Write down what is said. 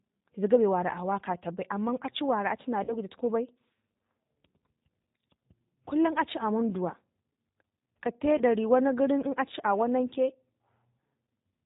zega bewara awakata bai amman acu wara aci na dagdatkubai kullum aci a munduwa kate dari wana gɘrin l'n akshi awano ke